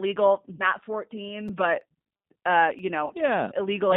illegal not 14 but uh, you know, yeah. illegal in